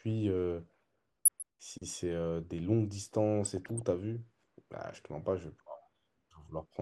suis, euh, si c'est euh, des longues distances et tout, t'as vu? Bah, je te mens pas, je Faut vouloir